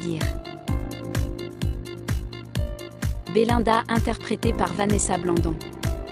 Aguirre. Belinda interprétée par Vanessa Blandon.